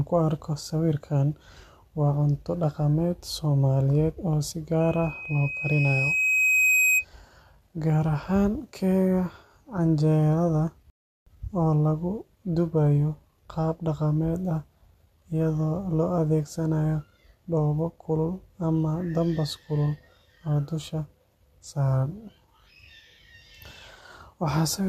ku arko sawirkan waa cunto dhaqameed Soomaaliyeed oo si gaar ah loo karinayo, gaar ahaan keega canjeelada oo lagu dubayo qaab dhaqameed ah iyadoo la adeegsanayo dhoobo kulul ama dambas kulul oo dusha saaran. Waxaa